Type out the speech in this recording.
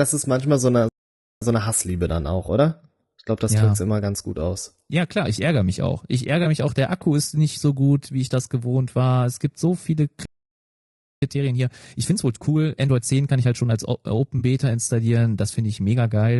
das ist manchmal so eine, so eine Hassliebe dann auch, oder? Ich glaube, das ja. drückt es immer ganz gut aus. Ja, klar, ich ärgere mich auch. Ich ärgere mich auch, der Akku ist nicht so gut, wie ich das gewohnt war. Es gibt so viele Kriterien hier. Ich finde es wohl cool. Android 10 kann ich halt schon als äh, Open Beta installieren. Das finde ich mega geil.